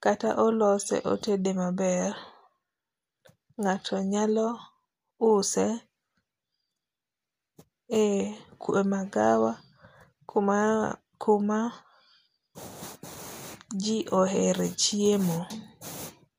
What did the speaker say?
kata olose otede maber. Ng'ato nyalo use e magawa kuma ji ohere chiemo.